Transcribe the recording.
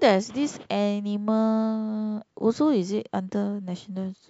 there is this animal also is it under National